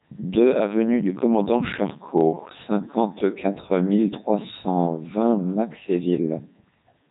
deux avenue du Commandant Charcot, cinquante-quatre mille trois cent vingt Maxéville